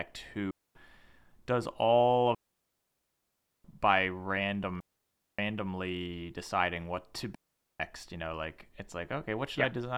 who does all of by random randomly deciding what to next you know like it's like okay what should yeah. i design